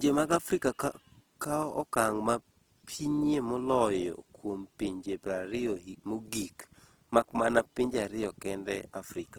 mag Afrika kawo okang’ ma pinyie moloyo kuom pinje 20 mogik, mak mana pinje ariyo kende Afrika